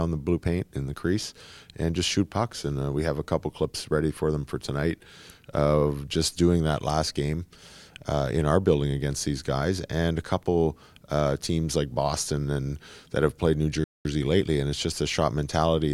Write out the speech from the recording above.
the blue paint in the crease and just shoot pucks. And uh, we have a couple clips ready for them for tonight of just doing that last game uh, in our building against these guys and a couple. Uh, teams like Boston and that have played New Jersey lately, and it's just a shot mentality.